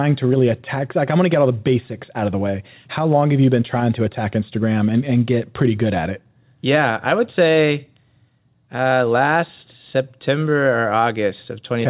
to really attack? Like, I'm going to get all the basics out of the way. How long have you been trying to attack Instagram and, and get pretty good at it? Yeah, I would say uh, last September or August of